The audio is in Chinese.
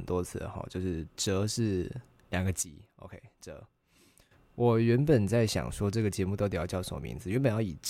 多次了哈，就是“折”是两个“吉”。OK，“ 折”。我原本在想说这个节目到底要叫什么名字，原本要以“